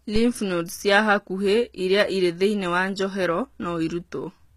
Lymph nodes cia hakuhĩ iria irĩ thĩinĩ wa njohero no irutwe.